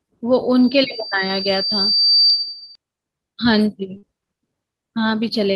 वो उनके लिए बनाया गया था हाँ जी हाँ भी चलेंगे